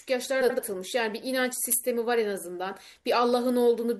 yaşlarda atılmış. Yani bir inanç sistemi var en azından. Bir Allah'ın olduğunu